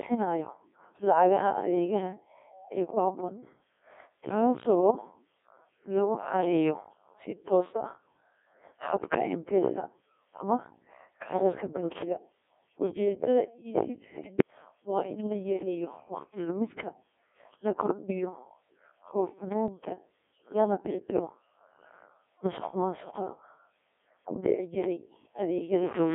bixinayo lacagaha adeegga ee ku habboon, taasoo lagu xareeyo si toos ah habka M-Pesa ama kaarka bangiga. Ujeeddada e-Citizen waa in la yareeyo waqti lumiska, la kordhiyo hufnaanta, lana tirtiro musuqmaasuqa ku dhici jiray adeegyada